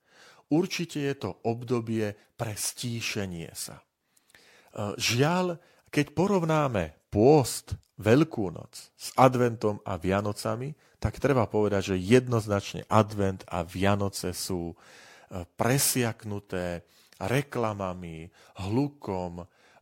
Určite je to obdobie pre stíšenie sa. E, žiaľ, keď porovnáme pôst Veľkú noc s adventom a Vianocami, tak treba povedať, že jednoznačne advent a Vianoce sú e, presiaknuté reklamami, hlukom,